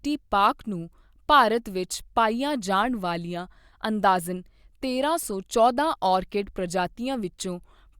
park ਨੂੰ ਭਾਰਤ ਵਿੱਚ ਪਾਈਆਂ ਜਾਣ ਵਾਲੀਆਂ ਅੰਦਾਜ਼ਨ ਤੇਰਾਂ ਸੌ ਚੌਦਾਂ ਆਰਕਿਡ ਪ੍ਰਜਾਤੀਆਂ ਵਿੱਚੋਂ